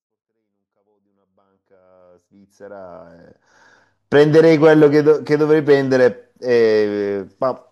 teletrasporterei in un cavò di una banca svizzera, eh, prenderei quello che, do- che dovrei prendere e, pa-